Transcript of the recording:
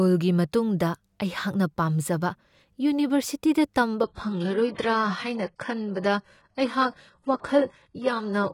ꯁ꯭ꯀꯨꯜꯒꯤ ꯃꯇꯨꯡꯗ ꯑꯩꯍꯥꯛꯅ ꯄꯥꯝꯖꯕ ꯌꯨꯅꯤꯕꯔꯁꯤꯇꯤꯗ ꯇꯝꯕ ꯐꯪꯂꯔꯣꯏꯗ꯭ꯔꯥ ꯍꯥꯏꯅ ꯈꯟꯕꯗ ꯑꯩꯍꯥꯛ ꯋꯥꯈꯜ ꯌꯥꯝꯅ